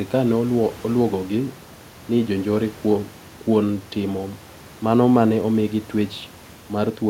Sirkal ne olwogogi ni jonjore kuon timo mano mane omigi twech mar thuolo